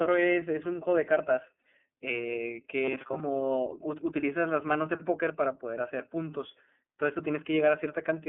es, es un juego de cartas eh, que es como ut- utilizas las manos de póker para poder hacer puntos. Entonces tú tienes que llegar a cierta cantidad